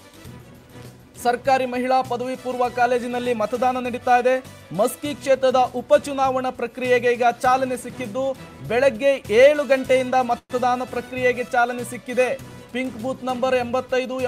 ಸರ್ಕಾರಿ ಮಹಿಳಾ ಪದವಿ ಪೂರ್ವ ಕಾಲೇಜಿನಲ್ಲಿ ಮತದಾನ ನಡೀತಾ ಇದೆ ಮಸ್ಕಿ ಕ್ಷೇತ್ರದ ಉಪಚುನಾವಣಾ ಪ್ರಕ್ರಿಯೆಗೆ ಈಗ ಚಾಲನೆ ಸಿಕ್ಕಿದ್ದು ಬೆಳಗ್ಗೆ ಏಳು ಗಂಟೆಯಿಂದ ಮತದಾನ ಪ್ರಕ್ರಿಯೆಗೆ ಚಾಲನೆ ಸಿಕ್ಕಿದೆ ಪಿಂಕ್ ಬೂತ್ ನಂಬರ್ ಎಂಬತ್ತೈದು